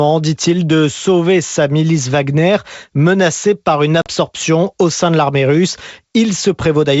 dit-il, de sauver sa milice Wagner menacée par une absorption au sein de l'armée russe. Il se prévaut d'ailleurs